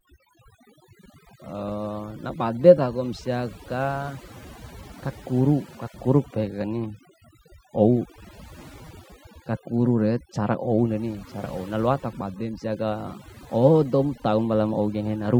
nabadena alumsiaka kakuru kakuru pehekaini ou kakurure cara ounani cara ou naloata bade basiaka oh doum tau pala ma ouke,